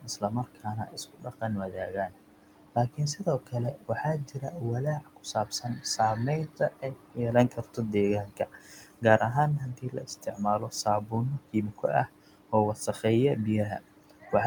isla markaana isku dhaqan wadaagaan. Laakiin sidoo kale, waxaa jira walaac ku saabsan saamaynta ay ku yeelan karto deegaanka, gaar ahaan haddii la isticmaalo saabuunno kiimiko ah oo wasakheeya biyaha. Waxa